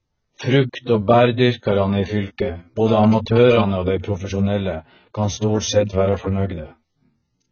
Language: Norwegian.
Frukt- og bærdyrkarane i fylket, både amatørane og dei profesjonelle, kan stort sett vera fornøgde.